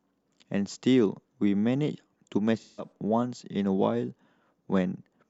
and still we manage to mess once in a while when